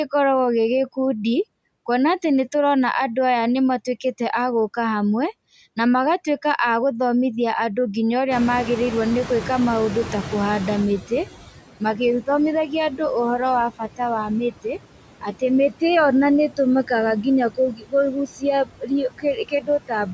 gikoragwo gĩgĩkundi kuona atĩ nĩ tũrona andũ aya nĩ matuĩkĩte agũka hamwe. Na magatuĩka agũthomithia andũ nginya ũrĩa magĩrĩirwo nĩ gwĩka maũndũ ta kũhanda mĩtĩ, magĩthomithagia andũ ũhoro wa bata wa mĩtĩ. Atĩ mĩtĩ ĩyo ona nĩ ĩtũmĩkaga nginya kũgucia kĩndũ ta